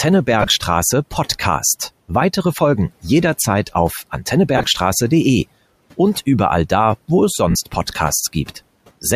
Antennebergstraße Podcast. Weitere Folgen jederzeit auf antennebergstraße.de und überall da, wo es sonst Podcasts gibt.